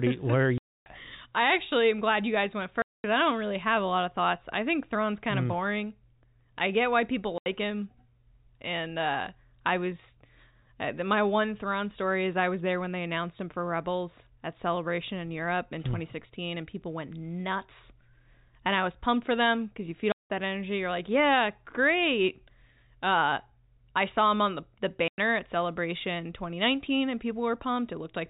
do you, where are you at? I actually am glad you guys went first because I don't really have a lot of thoughts. I think Thrawn's kind of mm. boring. I get why people like him, and uh, I was uh, my one Thrawn story is I was there when they announced him for Rebels at Celebration in Europe in hmm. 2016, and people went nuts. And I was pumped for them because you feed that energy. You're like, yeah, great. Uh, I saw him on the, the banner at Celebration 2019 and people were pumped. It looked like